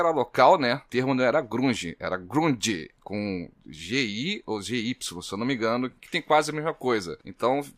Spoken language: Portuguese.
era local, né? O termo não era grunge, era grunge, com GI ou GY, se eu não me engano, que tem quase a mesma coisa. Então